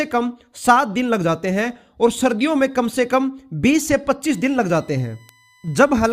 कम सात दिन लग जाते हैं और सर्दियों में कम से कम 20 से 25 दिन लग जाते हैं जब